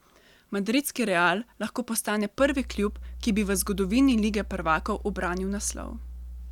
Madridski Real lahko postane prvi klub, ki bi v zgodovini lige prvakov ubranil naslov.